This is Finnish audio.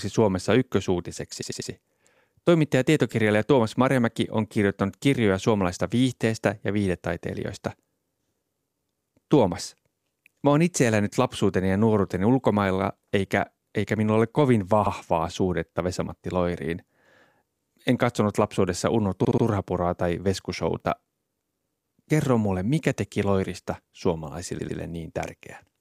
Suomessa ykkösuutiseksi. Toimittaja tietokirjailija Tuomas Marjamäki on kirjoittanut kirjoja suomalaista viihteestä ja viihdetaiteilijoista. Tuomas, mä oon itse elänyt lapsuuteni ja nuoruuteni ulkomailla, eikä, eikä minulla ole kovin vahvaa suhdetta Vesamatti Loiriin. En katsonut lapsuudessa Unno Turhapuraa tai Veskushouta. Kerro mulle, mikä teki Loirista suomalaisille niin tärkeän?